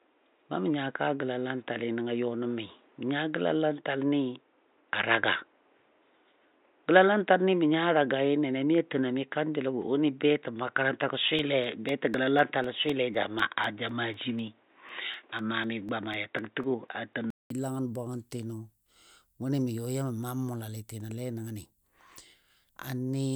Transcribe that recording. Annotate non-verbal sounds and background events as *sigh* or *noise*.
Ba mə nya kaa gəlalantalni nəngɔ a yɔ nən məi. Mə nya a gəlalantalni a Raga, gəlalantali mə nya a Ragai nɛnɛmi a tenani wʊni betɔ makaranta swɨle betɔ gəlalantalo swɨle ja maa *hesitation* ja maajimi, a maami gwam ya təg təgɔ. A tena mi langən bwangəntino wʊnɨ mə yɔ ya mə maam mʊlalitinole nəngəni. A nɨ